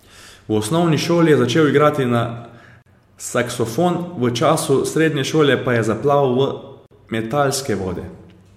V osnovni šoli je začel igrati na saksofon, v času srednje šole pa je zaplaval v metalske vode.